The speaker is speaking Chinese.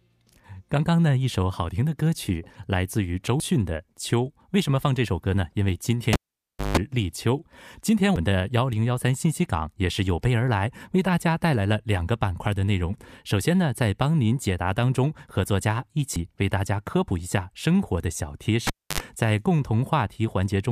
刚刚呢，一首好听的歌曲来自于周迅的《秋》。为什么放这首歌呢？因为今天值立秋。今天我们的幺零幺三信息港也是有备而来，为大家带来了两个板块的内容。首先呢，在帮您解答当中，和作家一起为大家科普一下生活的小贴士。在共同话题环节中